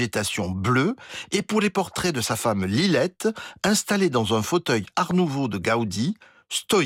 végétation bleue et pour les portraits de sa femme Lilette, installée dans un fauteuil Art Nouveau de Gaudi, stoïque,